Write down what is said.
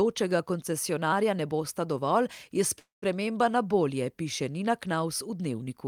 bodočega koncesionarja ne bosta dovolj, je sprememba na bolje, piše Nina Knavs v Dnevniku.